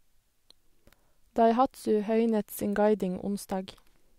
Daihatsu høynet sin guiding onsdag.